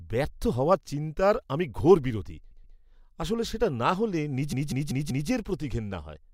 ব্যর্থ হওয়ার চিন্তার আমি ঘোর বিরোধী। আসলে, সেটা না হলে, নিজের প্রতি ঘেন্না হয়।